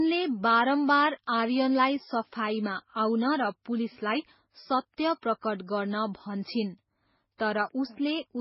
उनले बारम्बार आर्यनलाई सफाइमा आउन र पुलिसलाई सत्य प्रकट गर्न भन्छिन् तर उसले